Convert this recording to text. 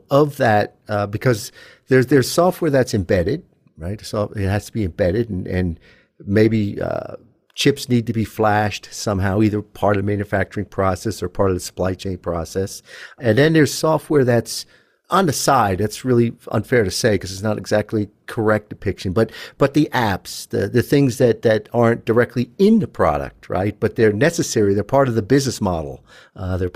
of that? Uh, because there's there's software that's embedded, right? So it has to be embedded, and, and maybe uh, chips need to be flashed somehow, either part of the manufacturing process or part of the supply chain process. And then there's software that's on the side, that's really unfair to say because it's not exactly correct depiction. But but the apps, the the things that that aren't directly in the product, right? But they're necessary. They're part of the business model. Uh, they're